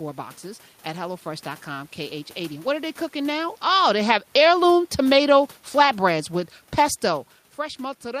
four boxes at HelloFresh.com KH80. And what are they cooking now? Oh, they have heirloom tomato flatbreads with pesto, fresh